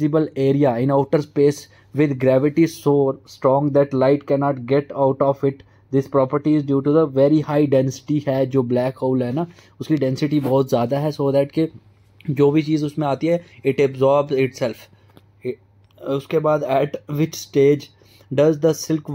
area in outer space with gravity so strong that light cannot get out of it this property is due to the very high density है जो black hole है ना उसकी density बहुत ज़्यादा है so that के जो भी चीज़ उसमें आती है इट एब्जॉर्ब इट सेल्फ उसके बाद at which stage does the silk